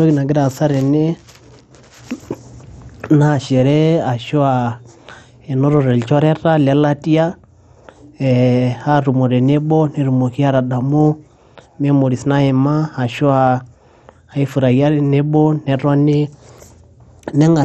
entoki nagira aasa tene naa sherehe ashua enotote ilchoreta lelatia eh, atumo tenebo netumoki atadamu memories naima ashua aifuraia tenebo netoni neng'arr